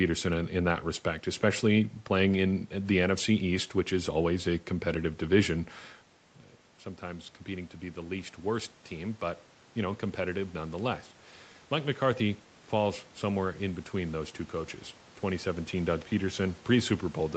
Pederson in, in that respect, especially playing in the NFC East, which is always a competitive division? Uh, sometimes competing to be the least worst team, but you know competitive nonetheless. Mike McCarthy falls somewhere in between those two coaches 2017 Doug Pederson, pre Super Bowl